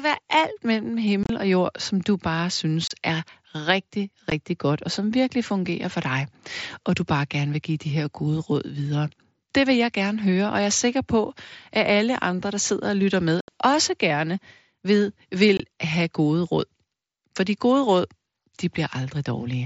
være alt mellem himmel og jord, som du bare synes er rigtig, rigtig godt, og som virkelig fungerer for dig, og du bare gerne vil give de her gode råd videre. Det vil jeg gerne høre, og jeg er sikker på, at alle andre, der sidder og lytter med, også gerne ved, vil have gode råd. For de gode råd, de bliver aldrig dårlige.